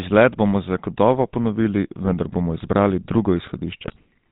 Izlet bomo zagotovo ponovili, vendar bomo izbrali drugo izhodišče.